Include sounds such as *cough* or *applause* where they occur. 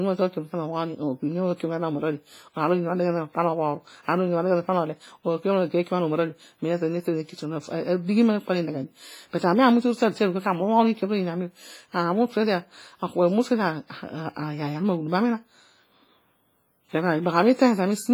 onuma no ode onuma neekiom zina ana omoghonio *unintelligible* aar lo oniin adeghe anogha zina pana obhooru. ukiom zina mageiy iikiom ana omoghonio miin ezo eena nekin ekitõn nedighi mokpolo ineghedio. but ami ami umnte uru tade bhõ kaami umoghon aliiki tomin ami obho. ami utadio ah *unintelligible* ma aghudum amina. libaghani iteny zami isi